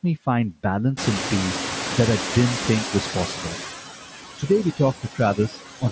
me find balance and peace that I didn't think was possible. Today, we talk to Travis on